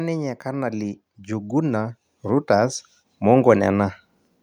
ninye kanali Njuguna Rutas mongo nena